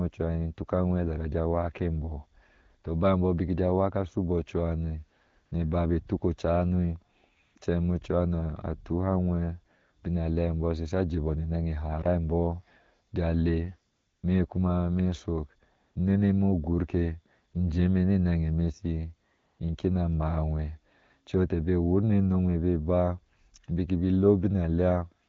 ocuha intuka a nŋweh tara aje wakembɔɔ, tɔ ba imbɔɔ bika je waka subɔɔ cuhano na babe tuk ocahana ceme cuha a tuha aŋweh usin a lea embɔɔ shi she jesɔɔ na nan a haraimbɔɔ ajee ale, ime kuma me shuk in nene a mek ugrke in jeme ne naŋ eme shi in kina mah oŋweh au etah shike geceu wurne nuwe bikin bi laubnale.